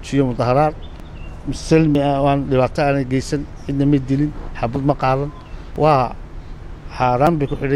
muujiyo mudaharaad salmi ah oo aan dhibaato aana geysan cidna ma dilin xabad ma qaadan waa xaaraan bay ku xidhan